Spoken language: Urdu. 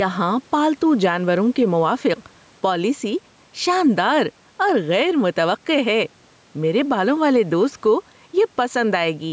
یہاں پالتو جانوروں کے موافق پالیسی شاندار اور غیر متوقع ہے – میرے بالوں والے دوست کو یہ پسند آئے گی!